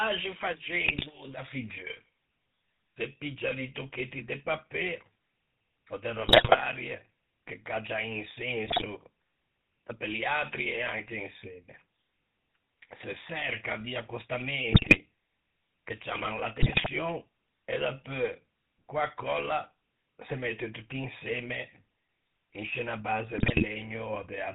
î faxeivo da figgeu, se piggia di tocchetti de papê ò de röbe varie, che gh'aggian un senso da pe liatri e anche insemme, se çerca di accostamenti che ciamman l'attençion, e dapeu co-a còlla se mette tutto insemme, in sce unna base de legno ò de